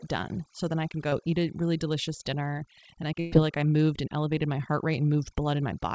it done so then I can go eat a really delicious dinner and I can feel like I moved and elevated my heart rate and moved blood in my